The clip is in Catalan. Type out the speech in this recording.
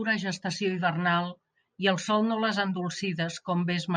dura gestació hivernal i el sol no les ha endolcides com bé es